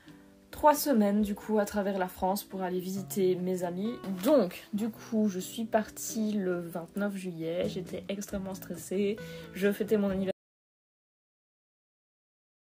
trois semaines du coup à travers la France pour aller visiter mes amis. Donc du coup je suis partie le 29 juillet, j'étais extrêmement stressée, je fêtais mon anniversaire